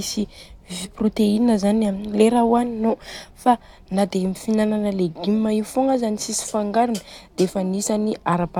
misy prôtehinina aminy le raha hoaninô. Fa na dia fihinana légume io fogna aza tsisy fangarony dia efa agnisany